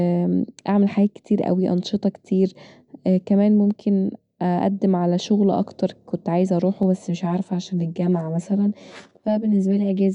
أعمل حاجات كتير أوي انشطه كتير كمان ممكن أقدم علي شغل اكتر كنت عايزه اروحه بس مش عازفه عشان الجامعه مثلا فبالنسبالي اجازة